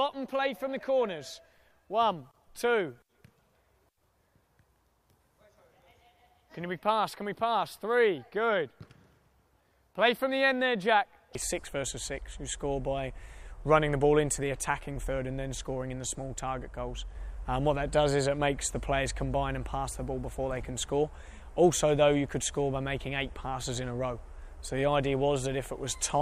and play from the corners. One, two. Can we pass? Can we pass? Three. Good. Play from the end there, Jack. Six versus six, you score by running the ball into the attacking third and then scoring in the small target goals. Um, what that does is it makes the players combine and pass the ball before they can score. Also, though, you could score by making eight passes in a row. So the idea was that if it was tight